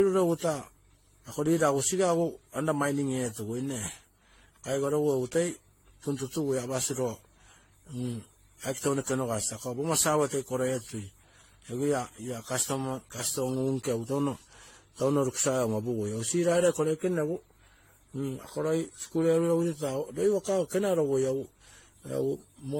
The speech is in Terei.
ako leader egu siga under mining etugui, kaigorogu egu toi mau tuntutugui apasi roo aike tounoke onogasi akogo pogomma save toi koro etui egu la custom unke egu touno luksave on opugui. egu sinauirai ako roi taa wakago ekenua rogui moni